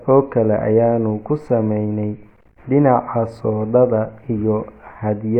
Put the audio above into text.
oo kale ayaanu ku samaynay dhinaca soodhada iyo hadyado